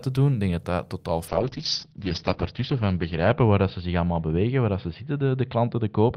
te doen, ik denk dat dat totaal fout is. Die stap ertussen van begrijpen waar dat ze zich allemaal bewegen, waar dat ze zitten, de, de klanten, de kopers.